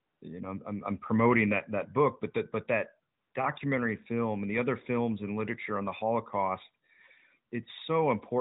you know, I'm, I'm promoting that that book, but that but that documentary film and the other films and literature on the Holocaust it's so important